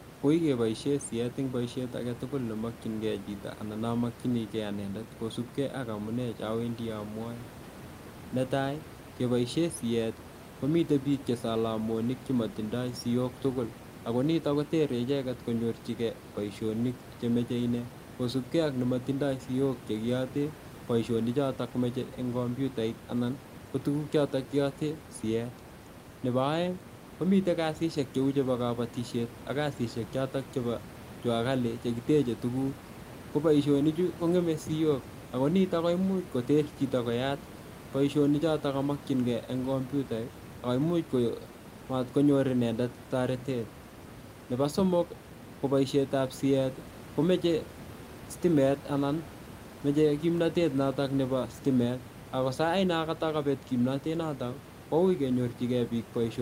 koikeboishen siyet en boishet agetugul nemokyin kee chito anan nomokyini kee anendeti kosupkee ak amunee chowendi amwae netai keboishen siet komiten biik chesolomonik chemotindo siok tugul ako nitok kotere icheket konyorchikee boishonik chemeche inee kosupkei ak nemotindo siok chekiyoten boishoni chotok komoche en komputait ana ko kotuguk choton kiyoten siet nepo oeng komiten kasishek cheu chepo kobotisiet ak kasishek chotok chepo chuakali chekiteche tuguk koboishoni chu kongeme siok ako nitok koimuch koter chito koyat boishionichotok kamokyinkee en komputa oimuch ko mot konyor inendet toretet nepo somok koboishetab sieti komoche sitimet anan moche kimnatet notok nebo sitimet ako sainon kotokee kobet kimnatet notok kouii kenyorchikee biik boishioni